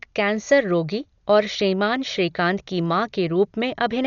cancer रोगी और श्रीमान श्रीकांत की माँ के रूप में अभिनय